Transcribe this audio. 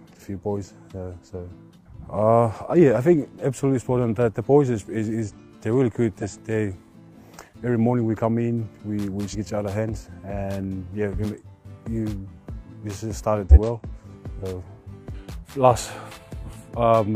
a few boys. Uh, so uh, yeah, I think absolutely spot on. The, the boys is, is, is they're really good. they every morning we come in, we, we each other hands, and yeah, you, you start well. So. Last um,